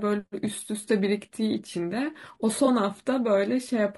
böyle üst üste biriktiği için de o son hafta böyle şey